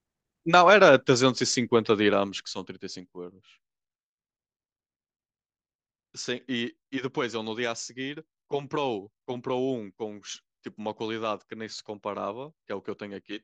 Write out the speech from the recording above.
Não, era 350 dirhams, que são 35 euros. Sim, e, e depois ele no dia a seguir comprou, comprou um com tipo uma qualidade que nem se comparava, que é o que eu tenho aqui